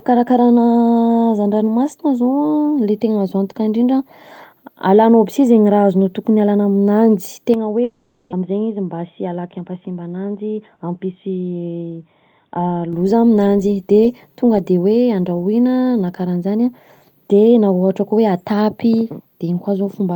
fikarakarana hazan-dranomasina zao an, le tena azo antoka indrindra: alanao aby si zezgny raha azonao tokony alana aminanjy tegna hoe: am'zegny izy mba sy halaky hampasimba ananjy hampisy loza aminanjy de, tonga de hoe handrahoina na karanzany an, de na ohatra koa hoe atapy, de iny koa fomba